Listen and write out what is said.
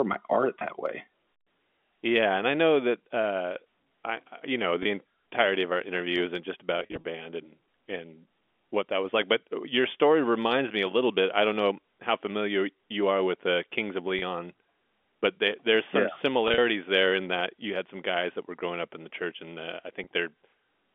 my art that way. Yeah, and I know that uh, I you know the entirety of our interview isn't just about your band and and what that was like, but your story reminds me a little bit. I don't know how familiar you are with the uh, Kings of Leon, but they, there's some yeah. similarities there in that you had some guys that were growing up in the church, and uh, I think they're